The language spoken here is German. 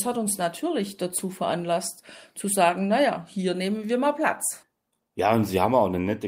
hat uns natürlich dazu veranlasst zu sagen, naja, hier nehmen wir mal Platz. Ja, und sie haben auch eine nette